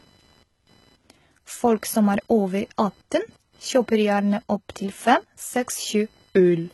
Folk som er over atten, kjøper gjerne opptil fem, seks, sju øl.